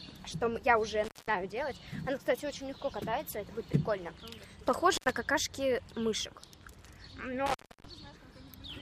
что я уже начинаю делать. Она, кстати, очень легко катается, это будет прикольно. Похоже какашки мышек. Но...